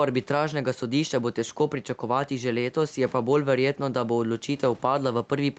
arbitražnega sodišča bo težko pričakovati že letos, je pa bolj verjetno, da bo odločitev padla v prvi